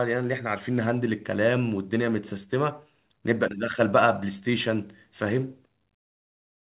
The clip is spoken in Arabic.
يعني اللي إحنا عارفين نهندل الكلام والدنيا متسيستمة نبدأ ندخل بقى بلاي ستيشن فاهم